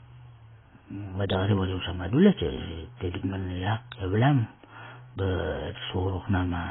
Meda qari va ri vas ama dulas da ri, ri datk mat ni yak e vlam ba ri suquruk nama,